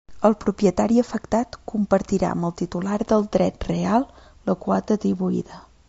El propietari afectat compartirà amb el titular del dret real la quota atribuïda.